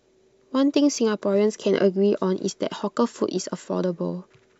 one thing Singaporeans can agree on is that hawker food is affordable